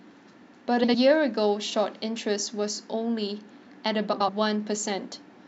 but a year ago short interest was only at about one per cent